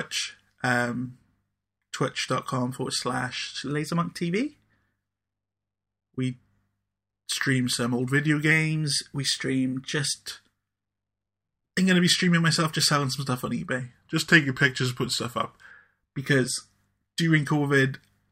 Twitch, um, twitch.com forward slash Lasermonk TV. We stream some old video games. We stream just. I'm going to be streaming myself just selling some stuff on eBay, just taking pictures, put stuff up. Because during COVID,